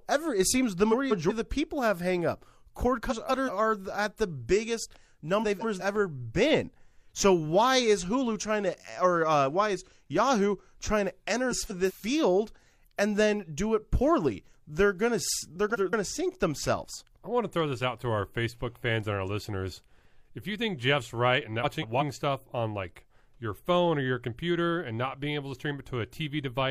ever it seems the majority of the people have hang up cord cutters are at the biggest numbers they've ever been. So why is Hulu trying to, or uh, why is Yahoo trying to enter this field and then do it poorly? They're gonna they're, they're gonna sink themselves. I want to throw this out to our Facebook fans and our listeners. If you think Jeff's right and that watching stuff on like your phone or your computer and not being able to stream it to a TV device